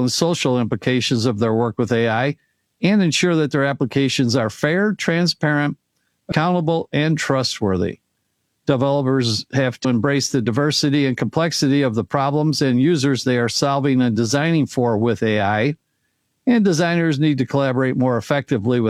and social implications of their work with AI and ensure that their applications are fair, transparent, accountable, and trustworthy. Developers have embrace the diversity and complexity of the problems and users they are solving and designing for with AI. And designers need to collaborate more effectively